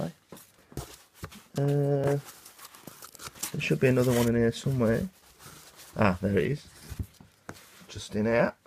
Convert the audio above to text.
Uh, there should be another one in here somewhere. Ah, there it is. Just in out.